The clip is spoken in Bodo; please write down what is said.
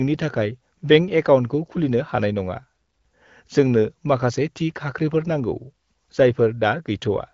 नोंनि थाखाय बेंक एकाउन्टखौ खुलिनो हानाय नङा। जोंनो माखासे थि खाख्रिफोर नांगौ जायफोर दा गैथवा।